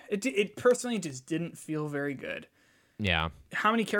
It it personally just didn't feel very good. Yeah. How many